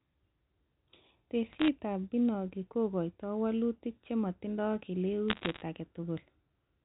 Tesisyitab Binogi kokotoi walutik chematindoi keleutiet aketugul